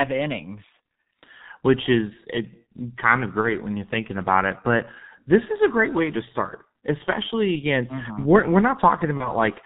innings. Which is it's kind of great when you're thinking about it. But this is a great way to start, especially against mm-hmm. we're we're not talking about like